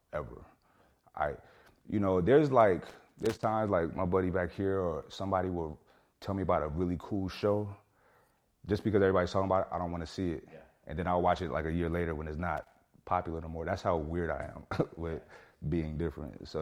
ever. I, you know, there's like there's times like my buddy back here or somebody will tell me about a really cool show, just because everybody's talking about it, I don't want to see it. Yeah. And then I'll watch it like a year later when it's not popular no more. That's how weird I am with being different. So